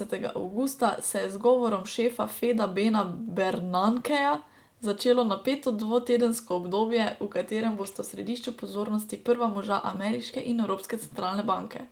avgusta se je z govorom šefa Feda Bena Bernankeja začelo napeto dvotedensko obdobje, v katerem bosta v središču pozornosti prva moža ameriške in evropske centralne banke.